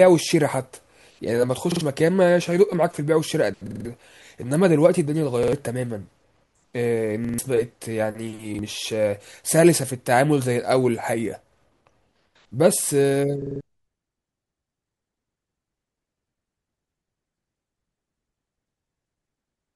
والشراء حتى يعني لما تخش مكان مش هيدق معاك في البيع والشراء قد كده انما دلوقتي الدنيا اتغيرت تماما آه، الناس بقت يعني مش آه، سلسة في التعامل زي الأول الحقيقة بس آه،